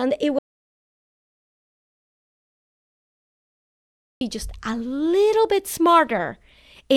it was be just a little bit smarter